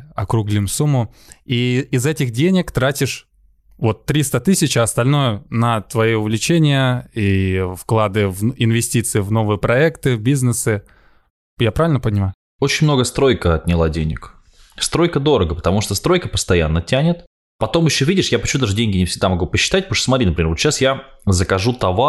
округлим сумму, и из этих денег тратишь вот 300 тысяч, а остальное на твои увлечения и вклады в инвестиции в новые проекты, в бизнесы. Я правильно понимаю? Очень много стройка отняла денег. Стройка дорого, потому что стройка постоянно тянет. Потом еще, видишь, я почему даже деньги не всегда могу посчитать, потому что смотри, например, вот сейчас я закажу товара